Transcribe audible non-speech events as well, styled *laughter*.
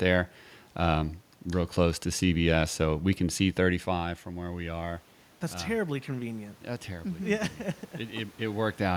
there, um, real close to CVS. So we can see 35 from where we are. That's uh, terribly convenient. Yeah, terribly. *laughs* yeah, it, it, it, worked out